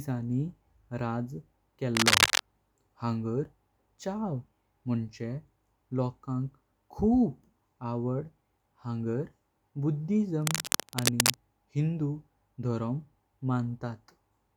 राज्य केलो हांगर चव मुनचे लोंकांक खूप। आवड हांगर बुद्हिस्म आनी हिंदु धोरम मंता।